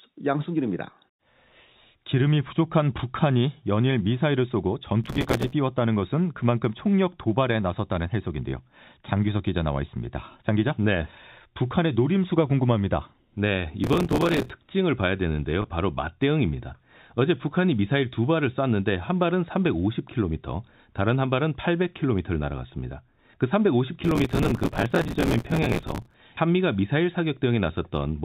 양승길입니다. 기름이 부족한 북한이 연일 미사일을 쏘고 전투기까지 띄웠다는 것은 그만큼 총력 도발에 나섰다는 해석인데요. 장규석 기자 나와 있습니다. 장 기자. 네. 북한의 노림수가 궁금합니다. 네, 이번 도발의 특징을 봐야 되는데요. 바로 맞대응입니다. 어제 북한이 미사일 두 발을 쐈는데 한 발은 350km, 다른 한 발은 800km를 날아갔습니다. 그 350km는 그 발사 지점인 평양에서 한미가 미사일 사격 대응에 나섰던